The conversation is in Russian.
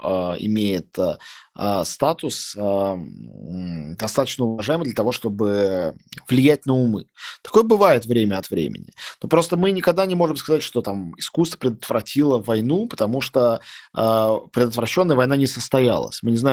э, имеет э, статус э, достаточно уважаемый для того, чтобы влиять на умы. Такое бывает время от времени. Но просто мы никогда не можем сказать, что там искусство предотвратило войну, потому что э, предотвращенная война не состоялась. Мы не знаем,